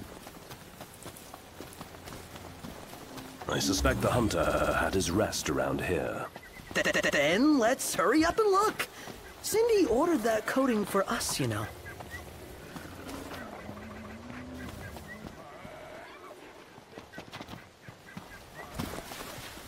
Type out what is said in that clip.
I suspect the hunter had his rest around here. Then let's hurry up and look. Cindy ordered that coating for us, you know.